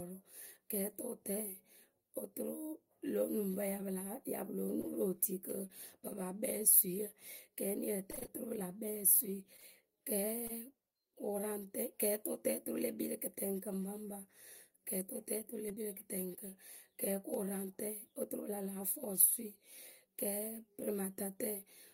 pɔrʊ, kɛɛtʊtǝ, oturu lǒ nuŋpǝ pǝ ya lóo nuuru otui kɨ pɨ pa kpɛŋ osuyǝ. Kɛɛniǝtǝ oturu pǝ la kpɛŋ osui, kɛɛ, tʊʊtǝ oturu le kpii rǝ kɨtɛŋkǝ ŋpaŋpa. kɛɛtʊtǝ oturu le kpii rǝ kɨtɛŋkǝ, kɛɛkʊraŋtǝ oturu pɨ la la fɔ osui, kɛɛprɩmatatǝ